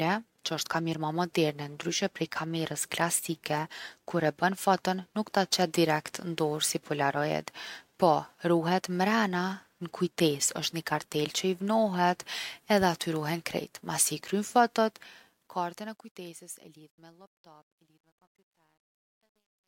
që osht kamer ma moderne ndryshe prej kamerës klasike, kur e bon foto nuk ta qet direkt n’dorë si polaroid po ruhet mrena n’kujtesë. Osht ni kartelë që i vnohet edhe aty ruhen krejt. Masi i kryn fotot, kartën e kujtesës e lidh me lloptop, e lidh me kompjuter edhe i nxjerr